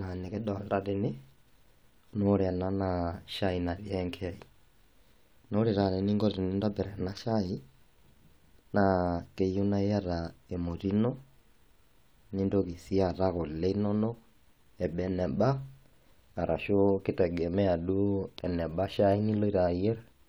anaa nikidolita tene, na ore ena naa shai enkera. naa ore taata eninko tenintobir ena shai na keyeu na ieta emoti ino, nintoki sii aata kule inono, ebee nebaa arashu keitegemea duo enebaa shai niloto aiyer,